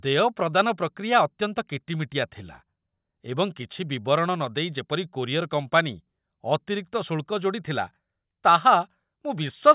ଦେୟ ପ୍ରଦାନ ପ୍ରକ୍ରିୟା ଅତ୍ୟନ୍ତ କିଟିମିଟିଆ ଥିଲା, ଏବଂ କିଛି ବିବରଣ ନ ଦେଇ ଯେପରି କୋରିଅର କମ୍ପାନୀ ଅତିରିକ୍ତ ଶୁଳ୍କ ଯୋଡ଼ିଥିଲା, ତାହା ମୁଁ ବିଶ୍ୱାସ